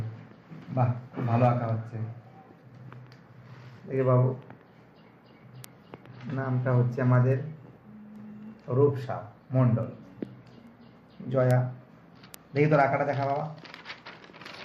বাহ খুব ভালো আঁকা হচ্ছে দেখে বাবু নামটা হচ্ছে আমাদের রূপসা মন্ডল জয়া দেখি তোর আঁকাটা দেখা বাবা